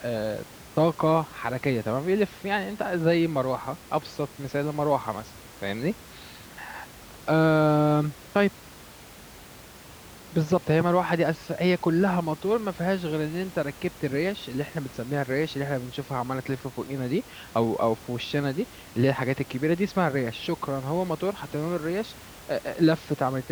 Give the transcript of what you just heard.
آه، طاقة حركية تمام يلف يعني أنت زي مروحة أبسط مثال مروحة مثلا فاهمني؟ آم، طيب بالظبط هي مروحه دي اساس هي كلها موتور ما فيهاش غير ان انت ركبت الريش اللي احنا بنسميها الريش اللي احنا بنشوفها عماله تلف فوقينا دي او او في وشنا دي اللي هي الحاجات الكبيره دي اسمها الريش شكرا هو موتور حطينا له الريش آه، آه، لفت عملت